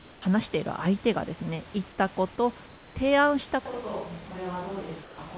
話している相手がですね言ったこと提案したこと、ね、これはどうですかこうしま